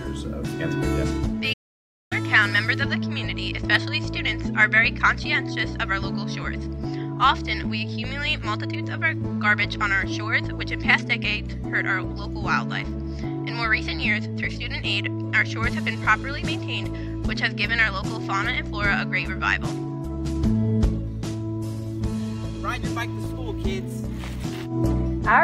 of anthropogenic. Being town, members of the community, especially students, are very conscientious of our local shores. Often, we accumulate multitudes of our garbage on our shores, which in past decades hurt our local wildlife. In more recent years, through student aid, our shores have been properly maintained, which has given our local fauna and flora a great revival. Ride your bike to school, kids! Our